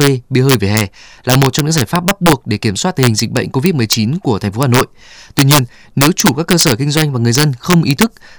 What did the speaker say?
phê, bia hơi vỉa hè là một trong những giải pháp bắt buộc để kiểm soát tình hình dịch bệnh COVID-19 của thành phố Hà Nội. Tuy nhiên, nếu chủ các cơ sở kinh doanh và người dân không ý thức,